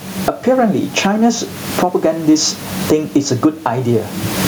apparently China's propagandists think it's a good idea